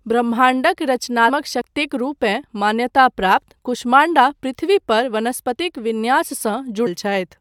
ब्रह्माण्डक रचनात्मक शक्तिक रूपे मान्यता प्राप्त कुष्माण्डा पृथ्वी पर वनस्पतिक विन्याससँ जुड़ल छथि।